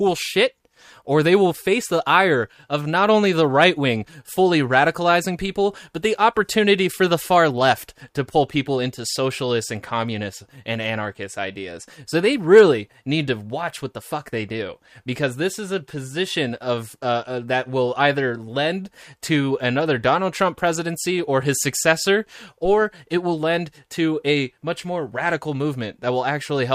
shit or they will face the ire of not only the right wing fully radicalizing people, but the opportunity for the far left to pull people into socialist and communist and anarchist ideas. So they really need to watch what the fuck they do because this is a position of uh, uh, that will either lend to another Donald Trump presidency or his successor, or it will lend to a much more radical movement that will actually